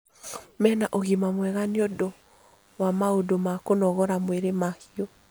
Mena ũgima mwega nĩ ũndũ wa maũndũ ma kũnogora mwĩrĩ mahiu.